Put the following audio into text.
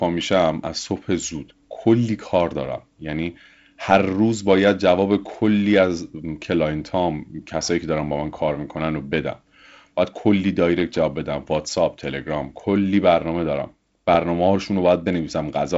پا میشم از صبح زود کلی کار دارم یعنی هر روز باید جواب کلی از کلاینتام کسایی که دارن با من کار میکنن رو بدم باید کلی دایرکت جواب بدم واتساپ تلگرام کلی برنامه دارم برنامه هاشون رو باید بنویسم غذا